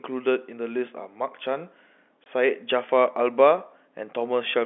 included in the list are Mark Chan Syed Jaafar Albar and Thomas Shelford